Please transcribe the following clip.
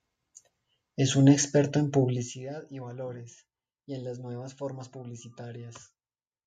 Es un experto en Publicidad y valores, y en las nuevas formas publicitarias.